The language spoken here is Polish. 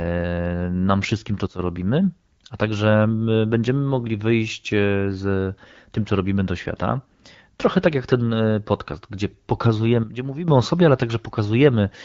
e, nam wszystkim to, co robimy, a także będziemy mogli wyjść z tym, co robimy do świata. Trochę tak jak ten e, podcast, gdzie pokazujemy, gdzie mówimy o sobie, ale także pokazujemy